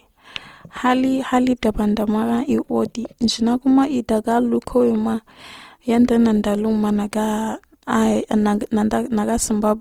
hali hali daban ɗaban ai uɗi ji mnagum aiɗaga lukawama yanda ɗunanɗa lun managa aiy nagasinb amai